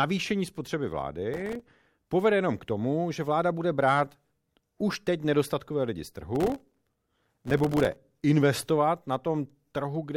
navýšení spotřeby vlády povede jenom k tomu, že vláda bude brát už teď nedostatkové lidi z trhu, nebo bude investovat na tom trhu, kde